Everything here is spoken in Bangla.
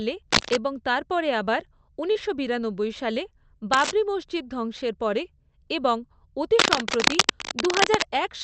সালে, এবং তারপরে আবার উনিশশো বিরানব্বই সালে, বাবরি মসজিদ ধ্বংসের পরে এবং অতি সম্প্রতি, দু হাজার এক